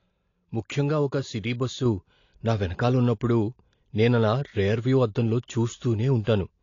ముఖ్యంగా ఒక city bus నా వెనకాల ఉన్నపుడు నేను ఆలా రియర్ వ్యూ అద్దంలో చూస్తూనే ఉంటాను.